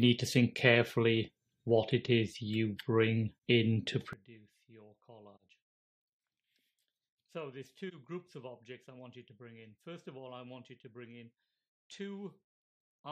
need to think carefully what it is you bring in to produce your collage. So there's two groups of objects I want you to bring in. First of all, I want you to bring in two